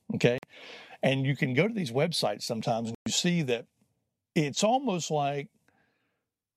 Okay. And you can go to these websites sometimes and see that it's almost like